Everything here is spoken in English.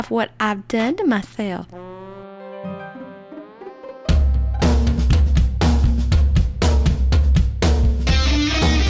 what I've done to myself.